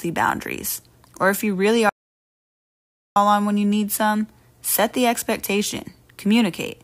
boundaries. Or if you really are call on when you need some, set the expectation, communicate.